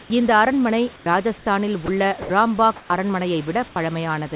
இந்த அரண்மனை ராஜஸ்தானில் உள்ள ராம்பாக் அரண்மனையை விடப் பழமையானது.